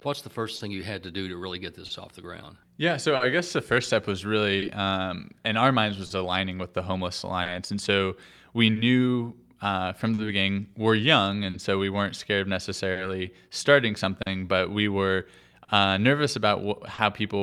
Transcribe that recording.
What's the first thing you had to do to really get this off the ground? Yeah, so I guess the first step was really, um, in our minds, was aligning with the Homeless Alliance. And so we knew uh, from the beginning we're young, and so we weren't scared of necessarily starting something, but we were uh, nervous about wh- how people